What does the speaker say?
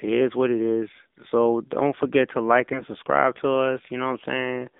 it is what it is. So don't forget to like and subscribe to us. You know what I'm saying?